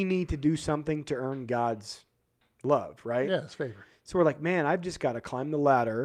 need to do something to earn God's love, right? Yeah, His favor. So we're like, man, I've just got to climb the ladder,